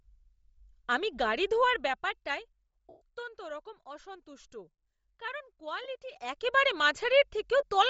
আমি গাড়ি ধোয়ার ব্যাপারটায় অত্যন্তরকম অসন্তুষ্ট কারণ কোয়ালিটি একেবারে মাঝারির থেকেও